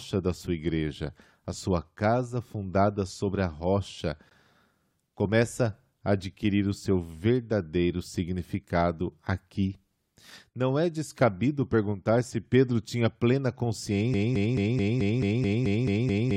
da sua igreja, a sua casa fundada sobre a rocha. Começa a adquirir o seu verdadeiro significado aqui. Não é descabido perguntar se Pedro tinha plena consciência